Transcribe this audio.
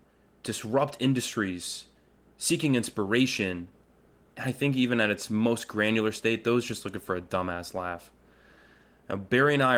disrupt industries, seeking inspiration. I think even at its most granular state, those just looking for a dumbass laugh. Now, Barry and I